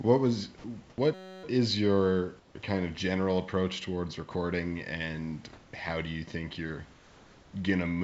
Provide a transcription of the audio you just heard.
What was, what is your kind of general approach towards recording and how do you think you're going to